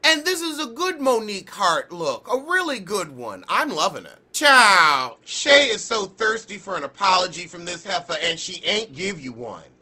And this is a good Monique Heart look, a really good one. I'm loving it. Child, Shay is so thirsty for an apology from this heifer and she ain't give you one.